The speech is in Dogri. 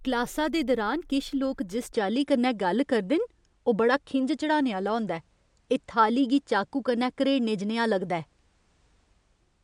क्लासा दे दुरान किश लोक जिस चाल्ली कन्नै गल्ल करदे न ओह् बड़ा खिंझ चढ़ाने आह्‌ला होंदा ऐ, एह् थाली गी चाकू कन्नै घरेड़ने जनेहा लगदा ऐ।